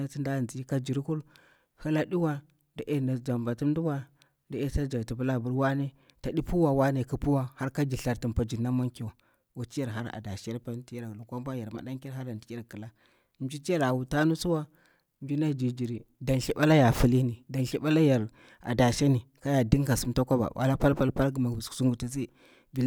nati nda nzi ka jirkur, hila adiwa, taɗe ta zambeti mdiwa, taɗe pila abir wane ki puwa wane aɗi puwa, ka jir tharti pa njir na mwanci wa, wacci yar hara adasher yoru apani yor madan ker har anti yar kila, mjinati yara wutani tsuwa mjina jirjiri ɗan thlita layaru har ti yar kila, dan thliba layar fili ni, dan thlipta layar adashem kayar dinga simta kwaba wala pal pal mi tsugutitsi